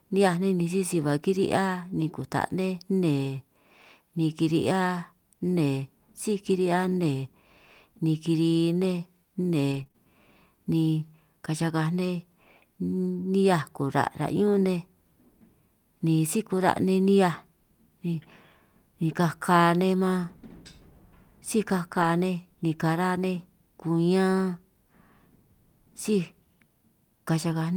ni'hiaj nej ni sisi ba' kirihi ni kuta' nej nnee, ni kiri'hia nnee síj kirihia nnee ni kiri nej nnee, ni kacahakaj nej unn nihiaj kura' ra' ñún nej ni síj kura' nej nihiaj, ni kaka nej man síj kaka nej man ni kara nej kuñan síj kachakaj